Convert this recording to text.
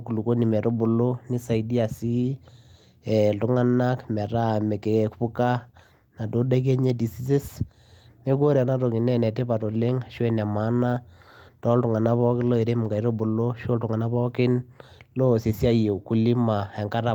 kulukuoni metubulu nisaidia sii eh iltung'anak metaa mekee eiepuka naduo daiki enye diseases neeku ore enatoki naa enetipat oleng ashu ene maana toltung'anak pookin loirem inkaitubulu ashu iltung'anak pookin loos esiai e ukulima enkata